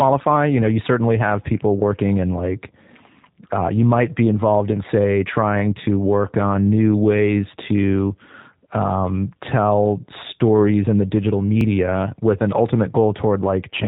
qualify? You know you certainly have people working in like uh, you might be involved in, say, trying to work on new ways to um, tell stories in the digital media with an ultimate goal toward like